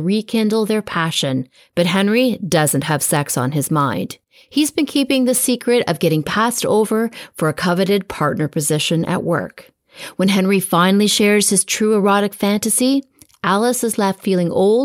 rekindle their passion, but Henry doesn't have sex on his mind. He's been keeping the secret of getting passed over for a coveted partner position at work. When Henry finally shares his true erotic fantasy, Alice is left feeling old,